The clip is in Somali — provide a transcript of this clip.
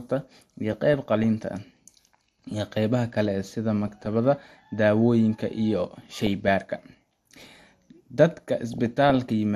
qaybta qalliinka, iyo qaybaha kale sida maktabadda dawooyinka iyo shaybaadhka. Dadka isbitaalka